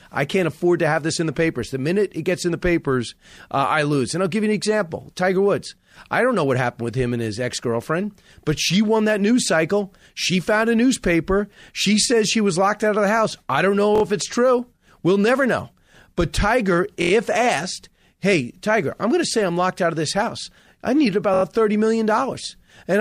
I can't afford to have this in the papers. The minute it gets in the papers, uh, I lose. And I'll give you an example Tiger Woods. I don't know what happened with him and his ex girlfriend, but she won that news cycle. She found a newspaper. She says she was locked out of the house. I don't know if it's true. We'll never know. But Tiger, if asked, hey, Tiger, I'm going to say I'm locked out of this house. I need about $30 million. And